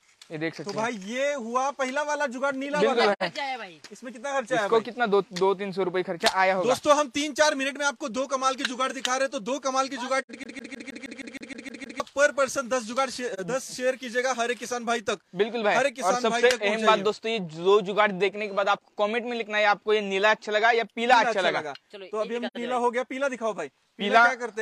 ये देख सकते तो भाई ये हुआ पहला वाला जुगाड़ नीला वाला है भाई इसमें कितना खर्चा इसको है कितना दो दो तीन सौ रुपए खर्चा आया होगा दोस्तों हम तीन चार मिनट में आपको दो कमाल के जुगाड़ दिखा रहे हैं तो दो कमाल के जुगाड़ के आप पर पर्सन दस जुगाड़ दस शेयर कीजिएगा हर एक किसान भाई तक बिल्कुल भाई हर किसान सबसे अहम बात दोस्तों ये दो जुगाड़ देखने के बाद आपको कॉमेंट में लिखना है आपको ये नीला अच्छा लगा या पीला अच्छा, अच्छा लगा तो अभी हम नीला हो गया पीला दिखाओ भाई पीला क्या करते